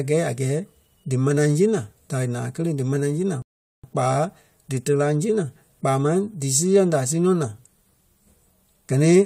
gɛi a gɛɛ dí manaa si naa da naa kéreŋ dí manaa si naa kpaa dí telâŋ si naa kpaa máŋ dí sii sɛŋ da si nɔ naa. Gɛ ni